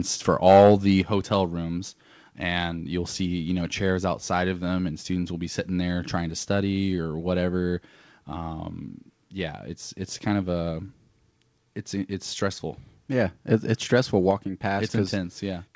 for all the hotel rooms, and you'll see you know chairs outside of them, and students will be sitting there trying to study or whatever. Um, yeah, it's it's kind of a it's it's stressful yeah, it, it's stressful walking past. It's cause, intense, yeah.